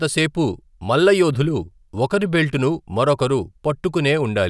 సేపు మల్లయోధులు ఒకరి బెల్టును మరొకరు పట్టుకునే ఉండాలి.